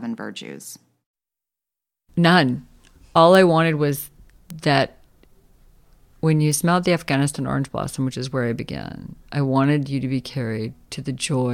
Virtues? None. All I wanted was that when you smelled the Afghanistan orange blossom, which is where I began, I wanted you to be carried to the joy